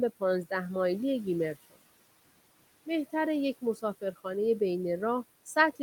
به پانزده مایلی گیمرتون. مهتر یک مسافرخانه بین راه سطلی